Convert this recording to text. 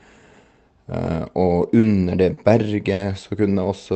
Og under det berget så kunne det også